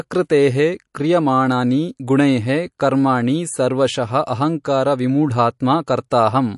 ಪ್ರಕೃತೇಃ ಕ್ರಿಯಮಾಣಾನಿ ಗುಣೈಃ ಕರ್ಮಾಣಿ ಸರ್ವಶಃ ಅಹಂಕಾರ ವಿಮೂಢಾತ್ಮಾ ಕರ್ತಾಹಮ್.